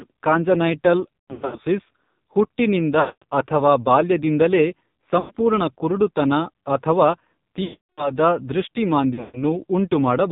Congenital amaurosis ಹುಟ್ಟಿನಿಂದ ಅಥವಾ ಬಾಲ್ಯದಿಂದಲೇ ಸಂಪೂರ್ಣ ಕುರುಡುತನ ಅಥವಾ ದೃಷ್ಟಿ ಮಾಂದ್ಯವನ್ನು ಉಂಟುಮಾಡಬಹುದು.